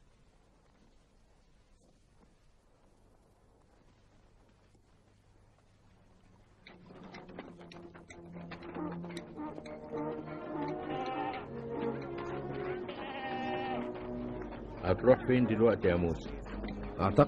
هتروح فين دلوقتي يا موسى اعتقد